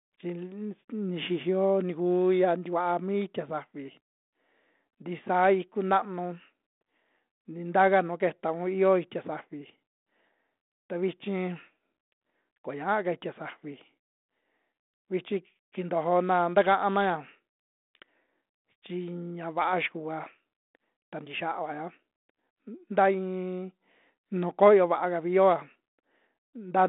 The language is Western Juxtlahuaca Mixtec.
chi ll ns nixiyo ntikuu ya ntikua mi itia safi ntisaa iku naanu ni ntaka nu ketaun iyo itia safi, ta vichi koñaaka itia safi vihi kintojona ntakana'a chin ña'a vaa xukua ta ntii xiaa vaya, nta ii iin nuu koyo vaakavi yoa, nta